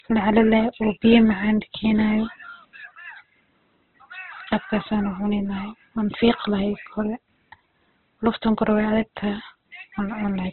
lacalalayo oo biya macan kenayo qabkas ayan u cuni lahay wan fiqi lahay ogore laftan kore wey adagtahay wan cuni lahay